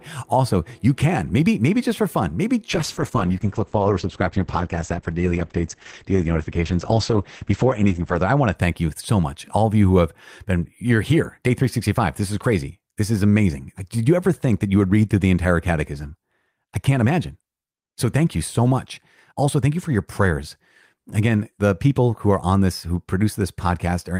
Also, you can, maybe, maybe just for fun, maybe just for fun, you can click follow or subscribe to your podcast app for daily updates, daily notifications. Also, before anything further, I want to thank you so much. All of you who have been, you're here, day 365. This is crazy. This is amazing. Did you ever think that you would read through the entire catechism? I can't imagine. So thank you so much. Also, thank you for your prayers. Again, the people who are on this, who produce this podcast, are